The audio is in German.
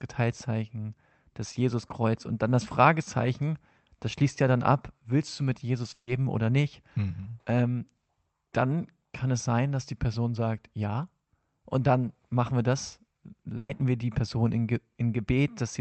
Geteilzeichen, das Jesuskreuz und dann das Fragezeichen, das schließt ja dann ab, willst du mit Jesus leben oder nicht? Mhm. Ähm, dann kann es sein, dass die Person sagt, ja. Und dann machen wir das, leiten wir die Person in, Ge in Gebet, dass sie